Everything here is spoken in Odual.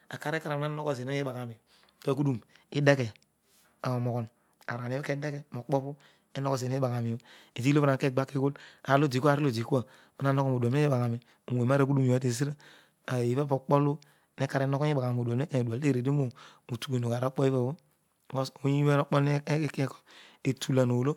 ole arooy kedeyhe rookpobho olo gho zena roubagha mobho ezo ilobho urawony aar olodi kua,